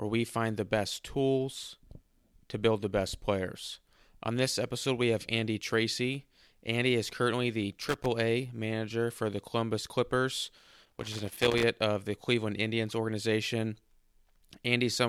where we find the best tools to build the best players. On this episode, we have Andy Tracy. Andy is currently the AAA manager for the Columbus Clippers, which is an affiliate of the Cleveland Indians organization. Andy's someone